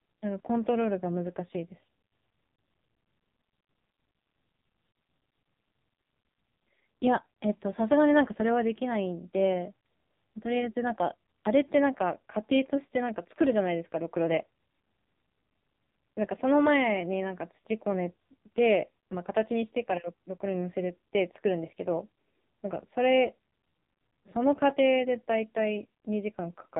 なんかコントロールが難しいです。いや、えっと、さすがになんかそれはできないんで、とりあえずなんか、あれってなんか、家庭としてなんか作るじゃないですか、ろくろで。なんかその前になんか土こねて、まあ、形にしてからろろくろに乗せて作るんですけど、なんかそれ、その過程でだいたい2時間かか